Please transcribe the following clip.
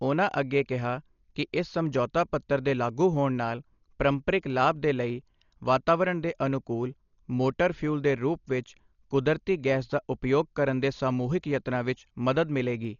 ਉਨ੍ਹਾ ਅੱਗੇ ਕਿਹਾ ਕਿ ਇਸ ਸਮਝੌਤਾ ਪੱਤਰ ਦੇ ਲਾਗੂ ਹੋਣ ਨਾਲ ਪ੍ਰੰਪਰਿਕ ਲਾਭ ਦੇ ਲਈ ਵਾਤਾਵਰਣ ਦੇ ਅਨੁਕੂਲ਼ ਮੋਟਰ ਫਿਊਲ ਦੇ ਰੂਪ ਵਿੱਚ ਕੁਦਰਤੀ ਗੈਸ ਦਾ ਉਪਯੋਗ ਕਰਨ ਦੇ ਸਮੂਹਿਕ ਯਤਨਾਂ ਵਿੱਚ ਮਦਦ ਮਿਲੇਗੀ।